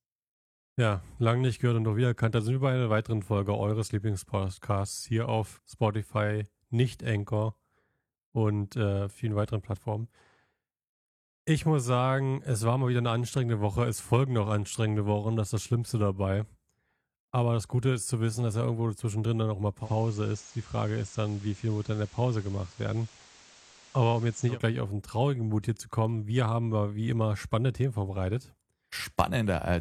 Ja, lang nicht gehört und doch wiedererkannt. Da sind wir bei einer weiteren Folge eures Lieblingspodcasts hier auf Spotify, nicht Anchor und äh, vielen weiteren Plattformen. Ich muss sagen, es war mal wieder eine anstrengende Woche. Es folgen noch anstrengende Wochen. Das ist das Schlimmste dabei. Aber das Gute ist zu wissen, dass ja irgendwo zwischendrin dann auch mal Pause ist. Die Frage ist dann, wie viel wird dann in der Pause gemacht werden? Aber um jetzt nicht auch gleich auf einen traurigen Mut hier zu kommen, wir haben wie immer spannende Themen vorbereitet. Spannender als